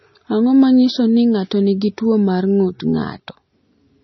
Ang’o ma nyiso ni ng’ato nigi tuwo mar ng’ut ng’ato?